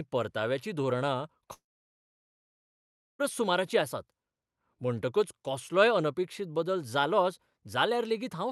परताव्याची धोरणां ताचेपरस सुमाराचीं आसात. म्हणटकच कसलोय अनपेक्षीत बदल जालोच जाल्यार लेगीत हांव